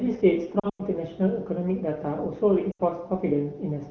analysts said strong international economic data also reinforced confidence in a